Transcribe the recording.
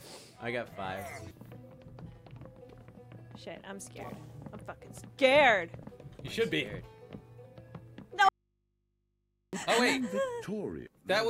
I got five. Shit, I'm scared. I'm fucking scared. You should be. No, oh wait. Victoria. That